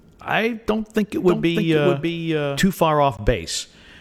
I don't think it would be uh, too far off base